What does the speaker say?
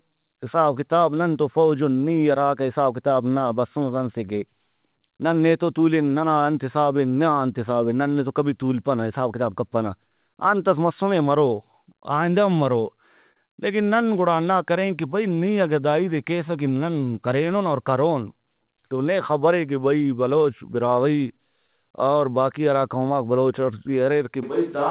حساب کتاب نن تو فوج اُن نی ہراکا حساب کتاب نا بسُنس انتسے کہ نن نیتو تولن ننا انت حسابے نا انت حسابے نن نیتو کبھی تولپنہ حساب کتاب کپنہ انتس مسُنے مرو آئندہ ہم مرو لیکن نن گڑا ہنا کرین کہ بھئی نی اگہ داہیتے کیسہ کہ نن کرینُن اور کرون تو نے خبرے کہ بھئی بلوچ براہوئی اور باقی ہرا قوماک بلوچ اٹ بھی اریر کہ بھئی دا کبھی بھی